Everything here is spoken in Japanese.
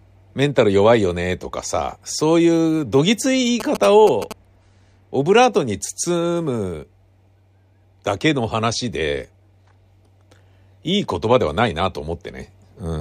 メンタル弱いよねとかさ、そういうどぎつい言い方をオブラートに包むだけの話で、いい言葉ではないなと思ってね。う